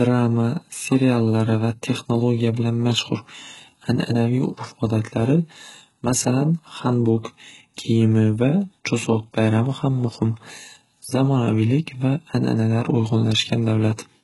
drama, seriallar va texnologiya bilan mashxur an'anaviy urf odatlari masalan hanbuk kiyimi va chusoq bayrami ham muhim zamonaviylik va an'analar uyg'unlashgan davlat.